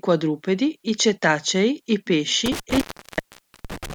quadrupedi, i cetacei, i pesci